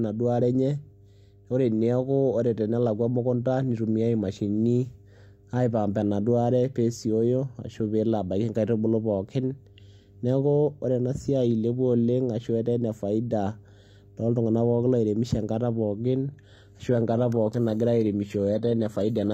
enaduoo are enye, ore eneku, ene laku emukta, nitumiae imashinini, ai pump enaduoo are [ee esioyo, ashu pee elo abaiki inkaitubulu pookin, neeku ore ena siai ilepua oleng ashu etaa ene faida tooltungank pookin loiremisho enkata pookin ashu enakta pookin nagirae airemisho etaa ene faida ena